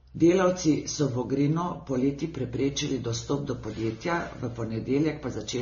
Delavci so Vogrinu poleti preprečili dostop do podjetja, v ponedeljek pa začeli